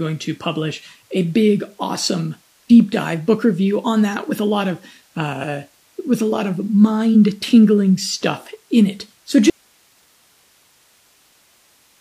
going to publish a big, awesome deep dive book review on that with a lot of uh, with a lot of mind tingling stuff in it. So just